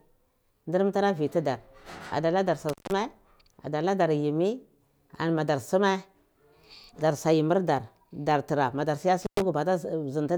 ndinam tara vi tidar ada ladar sursume adaladar yimmi animadar summe darsa yimmir dar dar tra madar bara sunyu